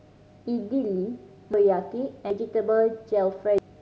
Idili Motoyaki and Vegetable Jalfrezi